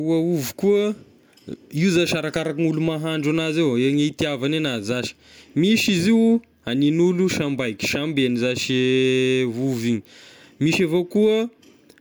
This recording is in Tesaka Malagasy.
ovy koa, io zashy arakaraka gn'olo mahandro anazy ao, ny hitiavany anazy zashy, misy izy io hanin'olo sambaika sambegna zashy e ovy igny, misy avao koa